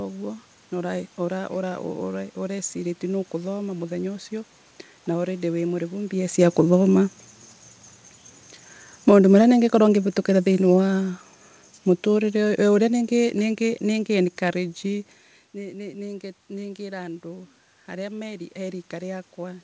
uguo. Urae ureciretie muukuthama muthenya ucio. Na urindi wi murivu mbia cia kuthoma. Maundu maria ningikonwa ngivitukira thiini wa muturire uyu, uria ninginingi ningiericouragee, ningi. ningira andu aria me erika riakwa,